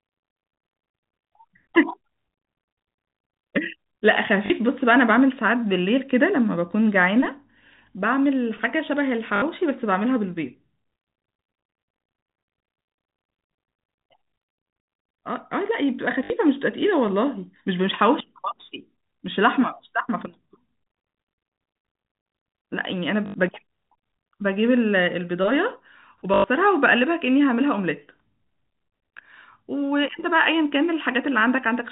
لا خفيف بص بقى انا بعمل ساعات بالليل كده لما بكون جعانة بعمل حاجة شبه الحواوشي بس بعملها بالبيض اه اه لا هي بتبقى خفيفة مش بتبقى تقيلة والله مش مش حواوشي حواوشي مش لحمة مش لحمة في لا يعني انا بجيب بجيب ال- البضاية وبكسرها وبقلبها كأني هعملها اومليت وانت بقى ايا كان الحاجات اللي عندك عندك